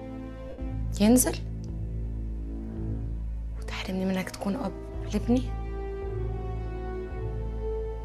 ينزل؟ وتحرمني منك تكون أب لابني؟